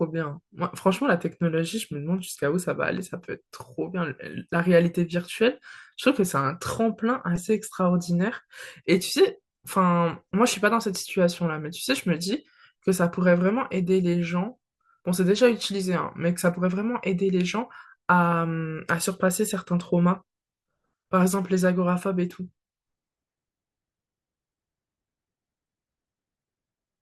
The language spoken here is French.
bien. Moi, franchement, la technologie, je me demande jusqu'à où ça va aller. Ça peut être trop bien. Le- La réalité virtuelle, je trouve que c'est un tremplin assez extraordinaire. Et tu sais, enfin, moi, je suis pas dans cette situation-là, mais tu sais, je me dis que ça pourrait vraiment aider les gens. Bon, c'est déjà utilisé, hein, mais que ça pourrait vraiment aider les gens à, hum, à surpasser certains traumas. Par exemple, les agoraphobes et tout.